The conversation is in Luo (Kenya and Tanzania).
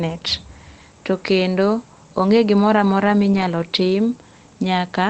To kendo onge gimoro amora minyalo tim nyaka